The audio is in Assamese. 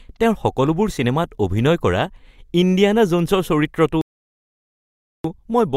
তেওঁৰ সকলোবোৰ চিনেমাত অভিনয় কৰা ইণ্ডিয়ানা জোনছৰ চৰিত্ৰটো মই